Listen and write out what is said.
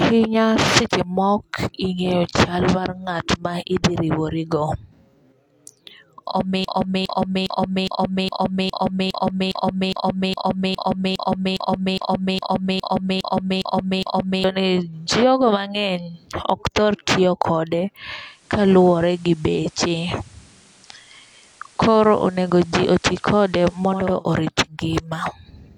ahinya seche ma ok ing/'eyo chal mar ng'at ma idhi riwori go. Omiyo ni jogo mang'eny ok thor tiyokode kaluwore gi beche. Koro onengo ji oti kode mondo orit ngima.